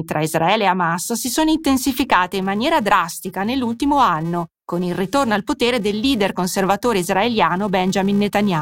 tra Israele e Hamas si sono intensificate in maniera drastica nell'ultimo anno, con il ritorno al potere del leader conservatore israeliano Benjamin Netanyahu